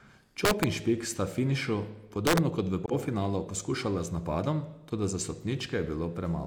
Čop in Špik sta v finišu, podobno kot v polfinalu, poskušala z napadom, toda za stopničke je bilo premalo.